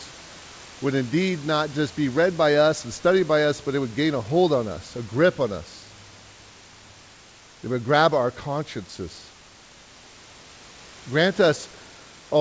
would indeed not just be read by us and studied by us, but it would gain a hold on us, a grip on us. It would grab our consciences. Grant us a